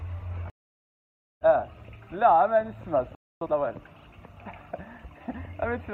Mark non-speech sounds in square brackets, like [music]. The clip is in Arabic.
اه لا ما نسمع الصوت الاول [laughs] ما نسمع